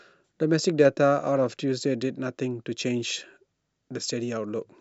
domestic data out of Tuesday did nothing to change the steady outlook